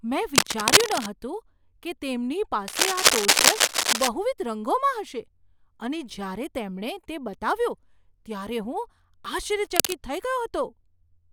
મેં વિચાર્યું ન હતું કે તેમની પાસે આ ટોસ્ટર બહુવિધ રંગોમાં હશે અને જ્યારે તેમણે તે બતાવ્યું ત્યારે હું આશ્ચર્યચકિત થઈ ગયો હતો.